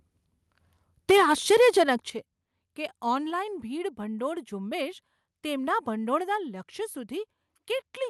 તે આશ્ચર્યજનક છે કે ઓનલાઈન ભીડ ભંડોળ ઝુંબેશ તેમના ભંડોળના લક્ષ્યો સુધી કેટલી